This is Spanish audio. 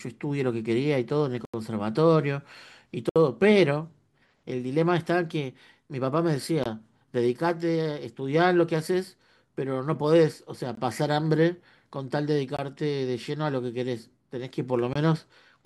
yo estudie lo que quería y todo en el conservatorio y todo, pero el dilema está que mi papá me decía, dedicate, estudiar lo que haces, pero no podés, o sea, pasar hambre con tal de dedicarte de lleno a lo que querés. Tenés que por lo menos